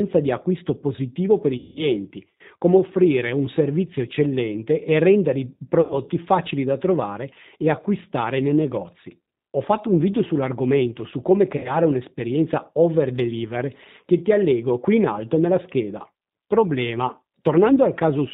di acquisto positivo per i clienti, come offrire un servizio eccellente e rendere i prodotti facili da trovare e acquistare nei negozi. Ho fatto un video sull'argomento, su come creare un'esperienza over deliver, che ti allego qui in alto nella scheda. Problema, Tornando al caso